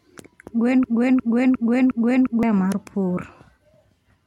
Gwen mar purr